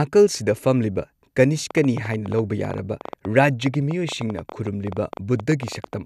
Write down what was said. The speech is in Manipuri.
ꯅꯥꯀꯜꯁꯤꯗ ꯐꯝꯂꯤꯕ ꯀꯅꯤꯁꯀꯅꯤ ꯍꯥꯏꯅ ꯂꯧꯕ ꯌꯥꯔꯕ ꯔꯥꯖ꯭ꯌꯒꯤ ꯃꯤꯑꯣꯏꯁꯤꯡꯅ ꯈꯨꯔꯨꯝꯂꯤꯕ ꯕꯨꯗꯙꯒꯤ ꯁꯛꯇꯝ